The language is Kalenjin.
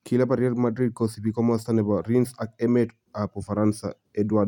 kilabitab Real Madrid kosibi komosto nebo Rennes ak emetab ufaransa Eduardo